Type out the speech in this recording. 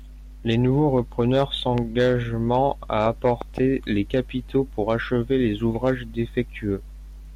Les nouveaux repreneurs s'engagement à apporter les capitaux pour achever les ouvrages défectueux.